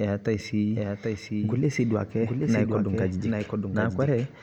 eatai sii nkulie sii duake naikod nkajijik